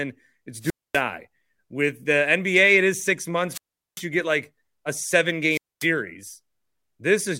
then it's die. With the NBA, it is six months, you get like a seven game series. This is